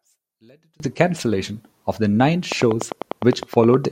led to the cancellation of the nine shows which followed the